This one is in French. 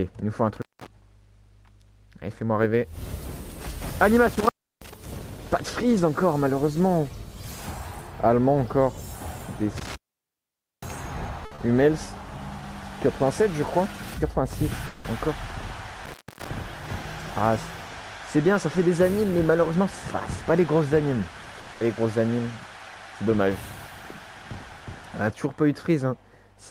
il nous faut un Allez, fais-moi rêver. Animation, Pas de freeze encore, malheureusement. Allemand encore. DC. Hummels. 87, je crois. 86, encore. Ah, c'est bien, ça fait des animes, mais malheureusement, c'est pas les grosses animes. pas les grosses animes. C'est dommage a ah, toujours pas eu de frise Hein. Ces